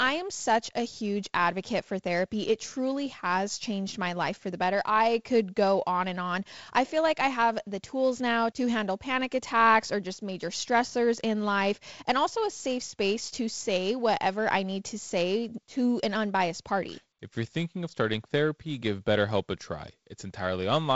I am such a huge advocate for therapy. It truly has changed my life for the better. I could go on and on. I feel like I have the tools now to handle panic attacks or just major stressors in life, and also a safe space to say whatever I need to say to an unbiased party. If you're thinking of starting therapy, give BetterHelp a try. It's entirely online,